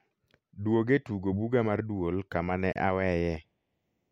duog e tugo buga mar duol kama ne aweye